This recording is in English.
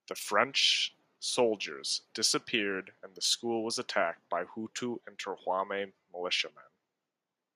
The French soldiers disappeared and the school was attacked by Hutu Interahamwe militiamen.